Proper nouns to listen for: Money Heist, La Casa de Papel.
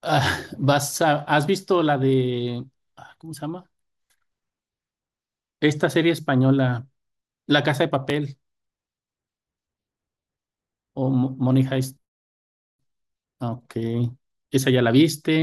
Ah, vas a- ¿has visto la de, ah, ¿cómo se llama? Esta serie española, La Casa de Papel o Mo- Money Heist. Ah, Ok, esa ya la viste.